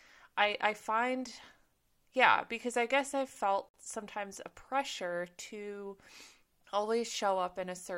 I I find yeah, because I guess I felt sometimes a pressure to always show up in a certain